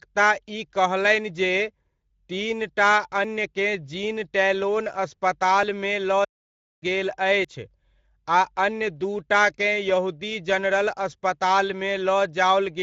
ई कहलनि जे तीनटा अन्यकेँ जीन टैलोन अस्पतालमे लऽ गेल अछि आ अन्य दूटाकेँ यहूदी जनरल अस्पतालमे लऽ जाओल